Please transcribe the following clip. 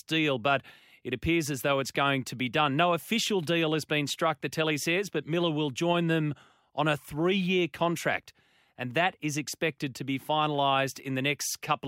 deal, but it appears as though it's going to be done. No official deal has been struck, the telly says, but Miller will join them on a three year contract. And that is expected to be finalised in the next couple